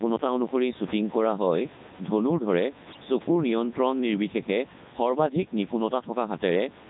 নিপুণতা অনুসৰি শ্বুটিং কৰা হয়, ধনুৰ্ধৰে চকুৰ নিয়ন্ত্ৰণ নিৰ্বিশেষে সৰ্বাধিক নিপুণতা থকা হাতেৰে